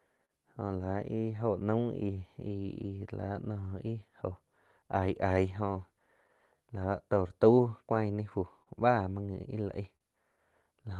jo la ih óh naum íh-íh la no jo aij-aij jóh láh báh tortau cian ni fúh báh muoh nji íh la aig la